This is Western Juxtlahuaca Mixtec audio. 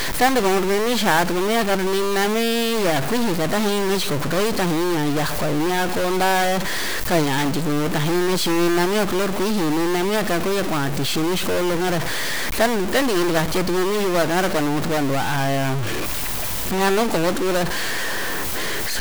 Ta tukuu tuku ini xiaa tuku miaka ra nina mii ya kuiji'ka tajai inia chi ko kutoi tajai ña'a yakua inia a ko ntaa ka ñia'a ntiku tajai inia chi, nina mi ya color kuiji, nina miaka ku ya kuaa tixi mi xiko'o looka ra, tan ta ntii takatia tukui mi yuva'ka ra kuanu tukua tuvaya, a nu koo tukura su